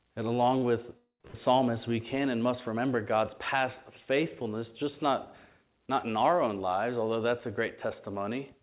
And along with the psalmist, we can and must remember God's past faithfulness, just not, not in our own lives, although that's a great testimony,